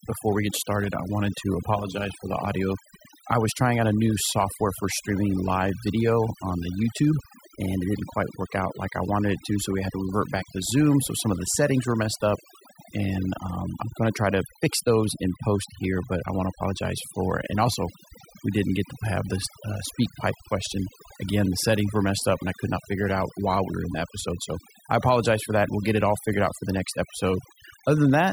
before we get started, I wanted to apologize for the audio. I was trying out a new software for streaming live video on the YouTube, and it didn't quite work out like I wanted it to. So we had to revert back to Zoom. So some of the settings were messed up, and um, I'm going to try to fix those in post here. But I want to apologize for, and also we didn't get to have this uh, SpeakPipe question again. The settings were messed up, and I could not figure it out while we were in the episode. So I apologize for that. We'll get it all figured out for the next episode. Other than that